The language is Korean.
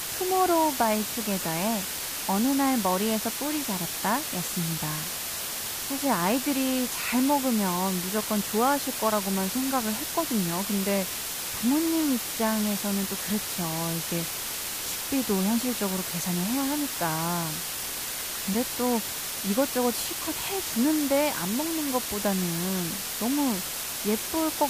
투모로우 바이 투게더의 어느 날 머리에서 뿔이 자랐다 였습니다. 사실 아이들이 잘 먹으면 무조건 좋아하실 거라고만 생각을 했거든요. 근데 부모님 입장에서는 또 그렇죠. 이게 식비도 현실적으로 계산을 해야 하니까 근데 또 이것저것 실컷 해주는데 안 먹는 것보다는 너무 예쁠 것